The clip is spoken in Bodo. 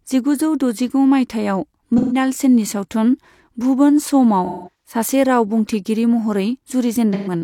जिगुजौ दजिगु मायथाइयाव मृणाल सेननि सावथुन भुवन श'मआव सासे राव बुंथिगिरि महरै जुरिजेनदोंमोन।